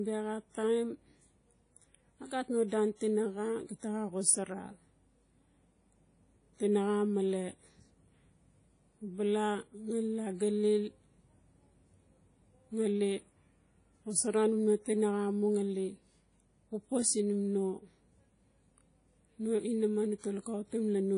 biaxa taim agat no dan tinaxa gita xa xosara. tinaxa male ubala ngali laa galil ngali xosara num no tinaxa mu ngali siin num no no inaman uta lukautim nan num